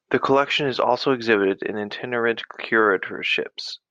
The collection is also exhibited in itinerant curatorships,